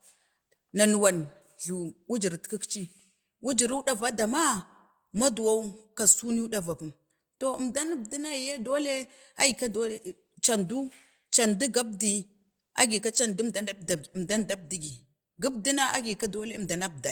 na nuwan jlawuk wujirit kikci, wujuru ɗava dama, madu wau kaso no dava pum, to əmdan əbdu na aa nayge dole ai ka dole candu, candu gabdi agika candu əmda dabdi əmdan dabdugi, tuna a gika dole əmdanabdai